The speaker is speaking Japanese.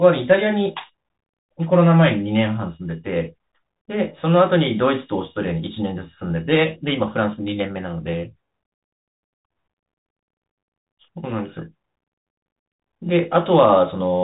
はね、イタリアにコロナ前に2年半住んでて、で、その後にドイツとオーストリアに1年ずつ住んでて、で、今フランス2年目なので、そうなんですよ。で、あとは、そ